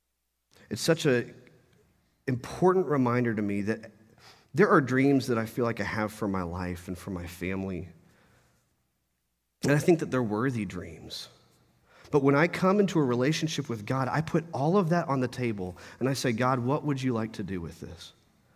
It's such an important reminder to me that there are dreams that I feel like I have for my life and for my family. And I think that they're worthy dreams. But when I come into a relationship with God, I put all of that on the table and I say, God, what would you like to do with this?